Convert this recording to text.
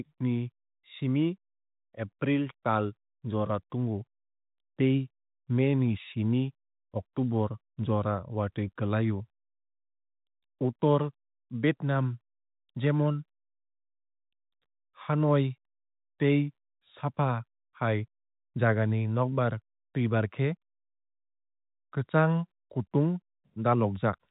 ni simi april tal jora tungo tei may ni simi october jora watui kwlai o. Uttor vietnam jemon hanoi tei sapa hai jagani nokbar twuibar khe kwchang kutung dalojak.